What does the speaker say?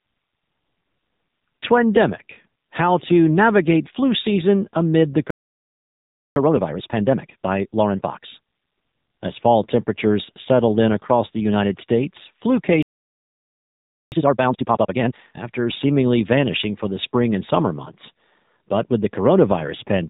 Twindemic How to Navigate Flu Season Amid the Coronavirus Pandemic by Lauren Fox. As fall temperatures settle in across the United States, flu cases are bound to pop up again after seemingly vanishing for the spring and summer months. But with the coronavirus